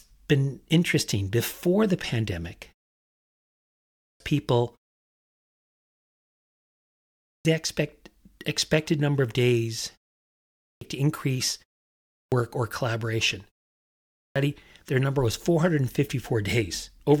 been interesting. Before the pandemic, people, the expect, expected number of days it take to increase work or collaboration? study, their number was 454 days, over